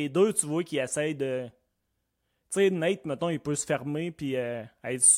deux, tu vois qu'ils essayent de. Tu sais, Nate, mettons, il peut se fermer puis être